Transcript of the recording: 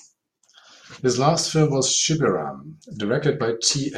His last film was "Shibiram", directed by T.